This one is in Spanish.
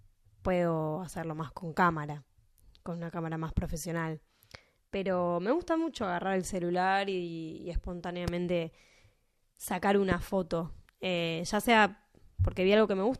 puedo hacerlo más con cámara. con una cámara más profesional. Pero me gusta mucho agarrar el celular y, y espontáneamente sacar una foto. Eh, ya sea porque vi algo que me gusta